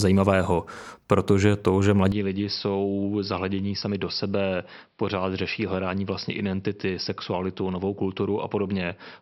zajímavého, protože to, že mladí lidi jsou zahledění sami do sebe, pořád řeší hledání vlastní identity, sexualitu, novou kulturu a podobně,